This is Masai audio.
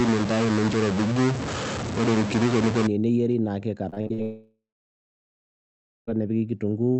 nintayu nincho eiropiju ore inkirik eneikoni teneyieri naa kikaraanki ake nepiki kitunguu